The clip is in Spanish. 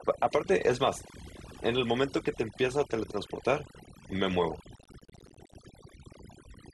aparte, es más, en el momento que te empieza a teletransportar, me muevo.